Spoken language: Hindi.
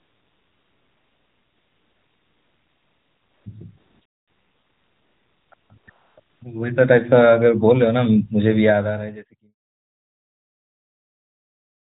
वैसा टाइप का अगर बोल रहे हो ना मुझे भी याद आ रहा है जैसे कि मैं मैं भी एक बार मैं